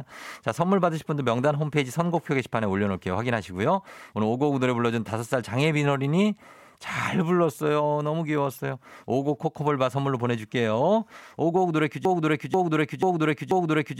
자, 선물 받으실 분들 명단 홈페이지 선곡표 게시판에 올려놓을게요. 확인하시고요. 오늘 오고구 노래 불러준 5살 장혜빈 어린이 잘 불렀어요. 너무 귀여웠어요. 오곡 코코볼바 선물로 보내줄게요. 오곡 노래 퀴즈의